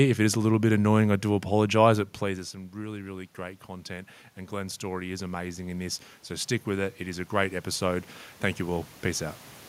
If it is a little bit annoying, I do apologize. It plays us some really, really great content. And Glenn's story is amazing in this. So stick with it. It is a great episode. Thank you all. Peace out.